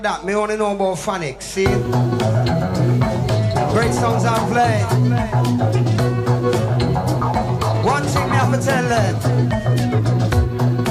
that. Me only know about phonics. See? Great songs I play.